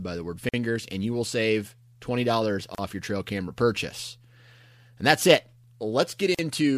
by the word fingers, and you will save twenty dollars off your trail camera purchase. And that's it. Let's get into